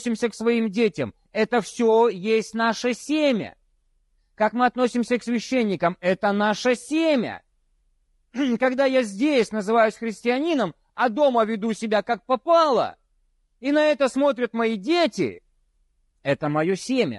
относимся к своим детям, это все есть наше семя. Как мы относимся к священникам, это наше семя. Когда я здесь называюсь христианином, а дома веду себя как попало, и на это смотрят мои дети, это мое семя.